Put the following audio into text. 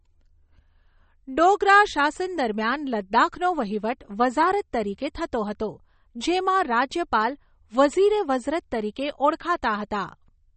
ડોગરા શાસન દરમિયાન લદ્દાખનો વહીવટ વઝારત તરીકે થતો હતો, જેમાં રાજ્યપાલ વઝીર એ વઝરત તરીકે ઓળખાતા હતા.